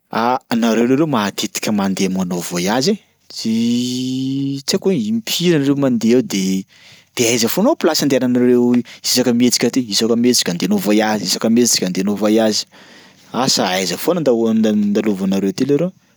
Ah, nareo leroa matetika mandeha manao voyage e. Tsy haiko hoe impiry anareo mandeha de de aiza foano hoa plasy andehananareo isaka mihetsika ty? Isaka mihetsika andeha hanao voyage isaka mihetsika andeha hanao voyage. Asa aiza foana ndao- andal- andalovanareo ty leroa?